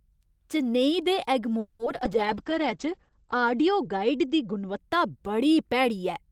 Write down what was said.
चेन्नई दे एगमोर अजैबघरै च आडियो गाइड दी गुणवत्ता बड़ी भैड़ी ऐ।